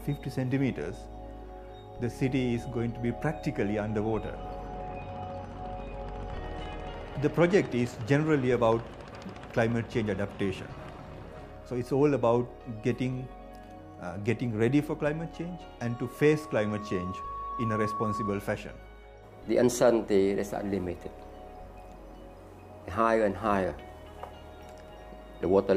50 centimeters, the city is going to be practically underwater. The project is generally about climate change adaptation. So it's all about getting, uh, getting ready for climate change and to face climate change in a responsible fashion. The uncertainty is unlimited. Higher and higher. The water